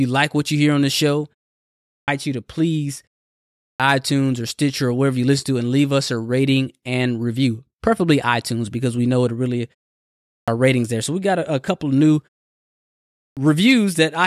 you like what you hear on the show, invite you to please head iTunes or Stitcher or wherever you listen to and leave us a rating and review, preferably iTunes because we know it really our ratings there. So we got a, a couple of new reviews that I